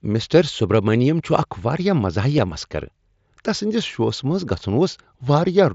Mister Subramaniam چُھ اکھ واریاہ مذاحیہ مسخرٕ ۔ تسندس شوہس منٛز گژھُن اوس واریاہ